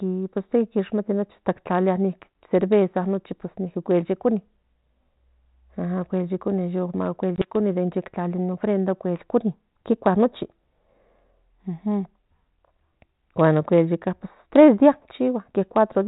se quishmati cerveza ye cuni de tlalilia in ofrenda tlalia kikuas nochi ocuel tres días o cuadro